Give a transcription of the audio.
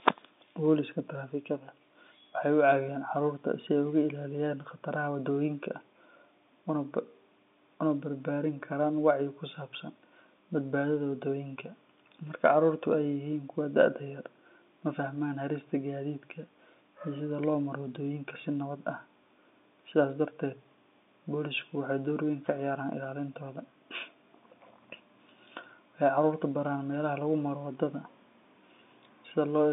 Boliska trafikada waxay u caawiyaan carruurta si ay uga ilaaliyaan khataraha waddooyinka una barbaarin karaan wacyi ku saabsan badbaadada waddooyinka. Marka carruurtu ay yihiin kuwo da’ yar, ma fahmaan halista gaadiidka iyo sida loo maro waddooyinka si nabad ah, sidaas darteed bolisku waxay door weyn ka ciyaaraan ilaalintooda. Waxay carruurta baraan meelaha lagu maro waddada, sida loo